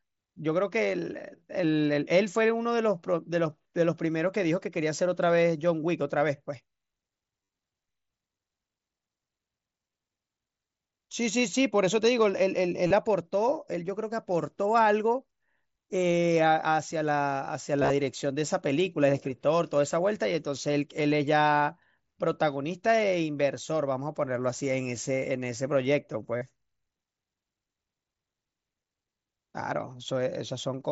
Yo creo que el- el- el- él fue uno de los, pro- de los, de los primeros que dijo que quería hacer otra vez John Wick, otra vez, pues. Sí, sí, sí, por eso te digo, él, él- él- él aportó, él yo creo que aportó algo eh, a- hacia la, hacia la dirección de esa película, el escritor, toda esa vuelta, y entonces él, él es ya protagonista e inversor, vamos a ponerlo así, en ese, en ese proyecto, pues. Claro, eso es- esas son